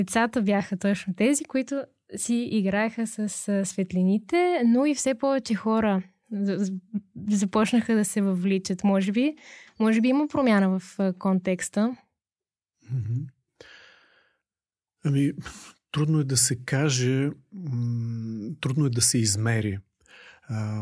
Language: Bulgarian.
децата бяха точно тези, които си играеха с светлините, но и все повече хора започнаха да се въвличат. Може би, може би има промяна в контекста. Ами, трудно е да се каже, трудно е да се измери.